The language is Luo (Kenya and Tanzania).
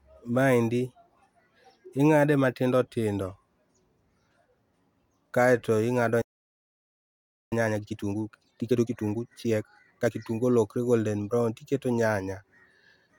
maendi ingade matindo tindo kaito ingado nyanya gi kitungu, tiketo kitungu chiek ka kitungu olokore golden brown timedo nyanya,